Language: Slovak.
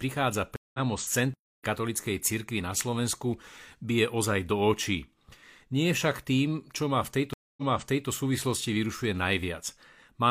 prichádza priamo z katolickej cirkvi na Slovensku, bije ozaj do očí. Nie je však tým, čo ma v tejto súvislosti vyrušuje najviac. Má